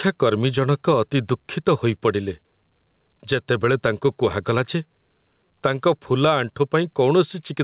କର୍ମୀ ଜଣକ ଅତି ଦୁଃଖିତ ହୋଇପଡ଼ିଲେ, ଯେତେବେଳେ ତାଙ୍କୁ କୁହାଗଲା ଯେ ତାଙ୍କ ଫୁଲା ଆଣ୍ଠୁ ପାଇଁ କୌଣସି